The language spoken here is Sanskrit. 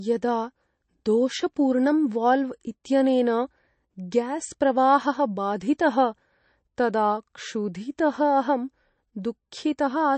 यदा दोषपूर्णं वाल्व् इत्यनेन ग्यास्प्रवाहः बाधितः, तदा क्षुधितः अहं दुःखितः